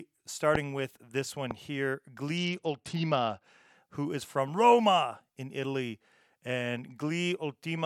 starting with this one here Gli Ultima, who is from Roma in Italy. And Gli Ultima